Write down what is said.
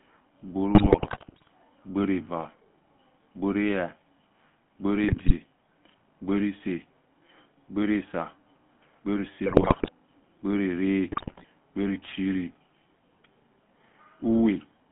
gborua, gbereva, gbore era, gbore edge, gbore isi, gbori serue, gbori ere, gbori chiri, uwe